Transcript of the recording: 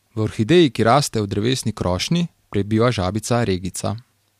V orhideji, ki raste v drevesni krošnji, prebiva žabica regica.